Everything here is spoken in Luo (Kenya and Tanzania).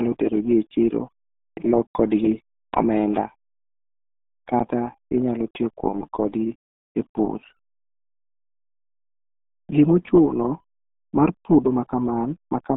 terogi e chiro loo kodgi omenda kata inyalo tiyo kodgi e pur. Gima ochuno mar puodho makaman